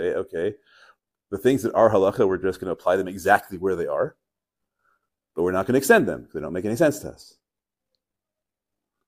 okay, the things that are halacha, we're just going to apply them exactly where they are, but we're not going to extend them because they don't make any sense to us.